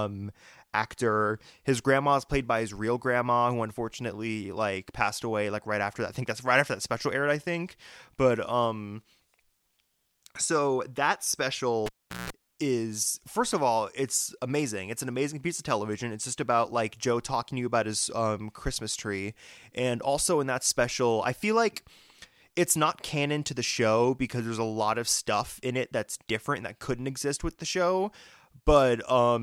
um, actor. His grandma is played by his real grandma, who unfortunately like passed away like right after that. I think that's right after that special aired. I think, but um. So that special is first of all it's amazing it's an amazing piece of television it's just about like joe talking to you about his um, christmas tree and also in that special i feel like it's not canon to the show because there's a lot of stuff in it that's different and that couldn't exist with the show but um